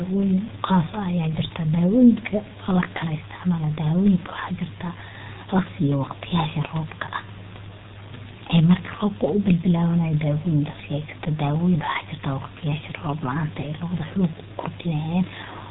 daawooyin gaar ah ayaa jirta. Daawooyinka waa la kala isticmaalaa. Daawooyin waxaa jira la siyaa waqtiyada roobka ah ee marka roobka uu bilow yahay, daawooyin la siyaa ayaa jirta. Daawooyin waxaa jira waqtiga roob la’aanta oo loo adha xoog loo kordhinayo